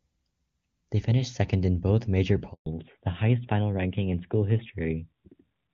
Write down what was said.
They finished second in both major polls, the highest final ranking in school history.